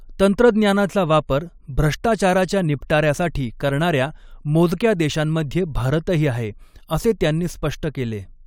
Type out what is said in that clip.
तंत्रज्ञानाचा वापर भ्रष्टाचाराच्या निपटाऱ्यासाठी करणाऱ्य़ा मोजक्या देशांमध्ये भारतही आहे असे त्यांनी स्पष्ट केले.